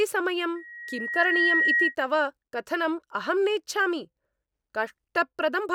प्रतिसमयं किं करणीयम् इति तव कथनम् अहं नेच्छामि। कष्टप्रदं